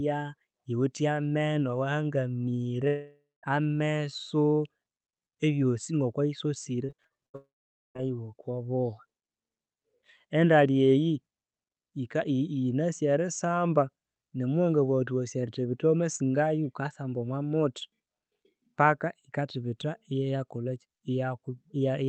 yiwithe amenu awahangamire, amesu ebyosi ngoko yisosire iwakwa obuba. Endali eyi yinasi erisamaba namuwangabugha ghuthi wasi eritibitha wamasingayo ghukayasamba omwa muthi, paka yi kathibitha iyaya kolaki, iyaya